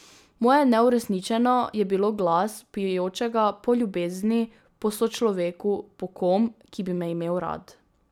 Moje neuresničeno je bilo glas vpijočega po ljubezni, po sočloveku, po kom, ki bi me imel rad.